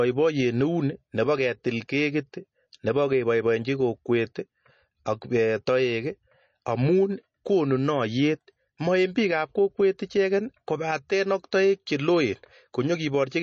boiboiyet neuni nebo ketil kekiit, nebo koboiboichin kokwet ak toek amun konu naiyet, ma en biikab kokwet icheken kobaten en toek che loen konyikiporchikei